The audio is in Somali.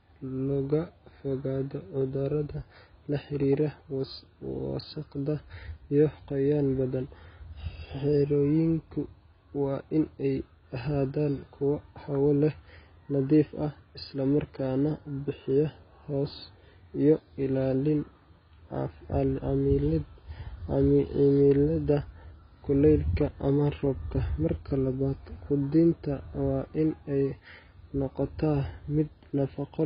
looga fogaado cudurrada la xiriira wasakhda iyo qoyaan badan. Xerooyinku waa in ay ahaadaan kuwo hawo leh, nadiif ah, isla markaana bixiya hoos iyo ilaalin cimilada kuleylka ama roobka. Marka labaad, quudinta waa in ay noqotaa mid nafaqo